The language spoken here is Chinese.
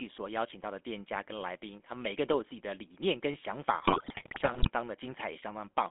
所邀请到的店家跟来宾，他们每个都有自己的理念跟想法，哈，相当的精彩，也相当棒。